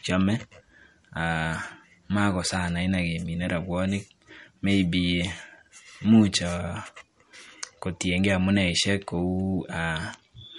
chekiome, ak makosanaine kemine robwonik. Maybe imuch kotiengei amuneisiek, ko e